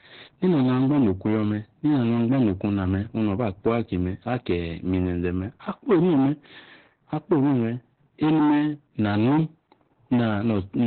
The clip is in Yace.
nena na angba okung yo me̱ nena na angba okung na me̱ onu aba kpoyi aki mizenze me. Akpoyi me̱me̱ akpoyi me̱me̱, enime na nu